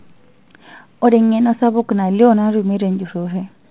Ore eng'eno sapuk nalio natumie tenjurore